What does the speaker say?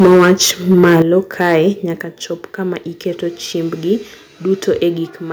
mowach malo kae nyaka chop kama iketo chiembgi duto e gik ma